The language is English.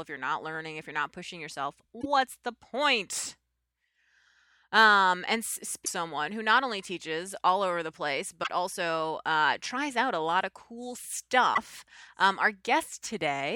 if you're not learning, if you're not pushing yourself, what's the point? Um, and s- speaking of someone who not only teaches all over the place, but also uh, tries out a lot of cool stuff, um, our guest today